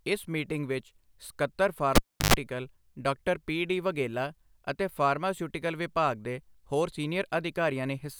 ਇਸ ਮੀਟਿੰਗ ਵਿੱਚ ਸਕੱਤਰ pharmaceutical doctor P D Vaghela ਅਤੇ ਫਾਰਮਾਸਿਊਟੀਕਲ ਵਿਭਾਗ ਦੇ ਹੋਰ ਸੀਨੀਅਰ ਅਧਿਕਾਰੀਆਂ ਨੇ ਹਿੱਸਾ